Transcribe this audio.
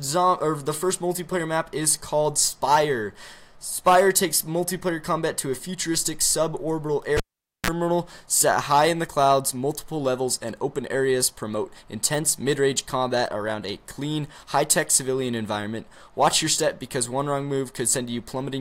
zom or the first multiplayer map is called Spire. Spire takes multiplayer combat to a futuristic suborbital terminal set high in the clouds, multiple levels, and open areas promote intense mid-range combat around a clean, high-tech civilian environment. Watch your step because one wrong move could send you plummeting